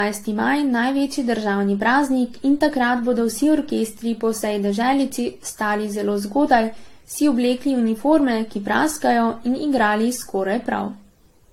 sedemnajsti maj, največji državni praznik in takrat bodo vsi orkestri po vsej deželici vstali zelo zgodaj, si oblekli uniforme, ki praskajo, in igrali skoraj prav.